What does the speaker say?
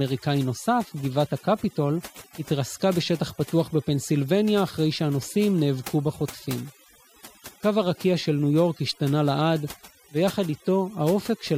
אמריקאי נוסף, גבעת הקפיטול, התרסקה בשטח פתוח בפנסילבניה אחרי שהנוסעים נאבקו בחוטפים. קו הרקיע של ניו יורק השתנה לעד, ויחד איתו האופק של